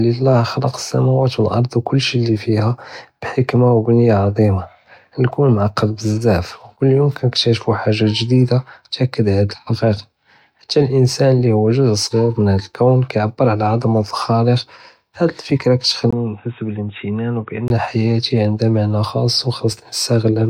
אללה ח'לק אלסמואט ואלארד ו כל שי לי פיها בחכמה ו בנייה עז'ימה, אלקון מעקד בזאף כל יום כנקתהפו חאגה ג'דידה, מתאכיד הדי אלחיקיקה חתי אלאנסן אי הוא גוזء צ'ג'יר מן הדא אלקון כיעבר על עזמת אלח'אלק פהד אלפקרה כתחליני נהס בלי אלאמטן ובאן חייאתי ענדהא מענא חאס ו חאס נסתעלוה